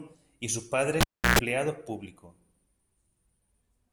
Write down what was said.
y sus padres empleados públicos.